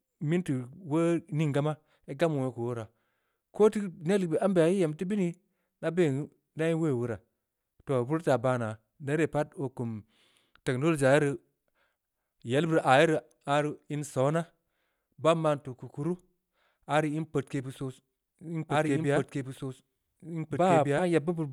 Minti woo ko ning gaa maa, ii wong ya keu oo raa, ko teu neb ligeu beh ambe ya, ii em teu binii? Da ben geu, dai woi wora. toh! Beurii taa baa naa, nere pat oo kum technology ya ye rii, yel beuri aah ye rii, aah rii in sona, baa man tuu keu kuru, aah rii in peudke be sosai, in peudke beya, baa paa yebbeud beu